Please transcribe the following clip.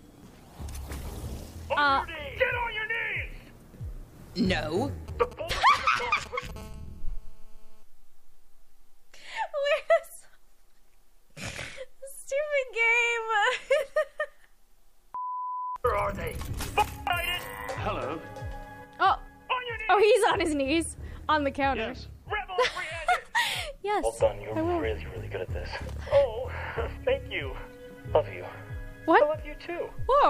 Uh, Get on your knees! No. The Where's... Stupid game. Where are they? Hello. Oh. Oh, he's on his knees. On the counter. Yes. yes. Well done. You're really, really good at this. Oh, thank you. Love you. What? I love you too. Whoa.